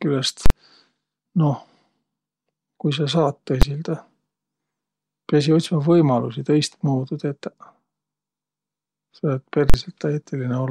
külest, noh, kuis sa saat tõisildõ? Piäsiq otsma võimaluisi tõistmuudu tetäq, selle et periselt tuu eetiline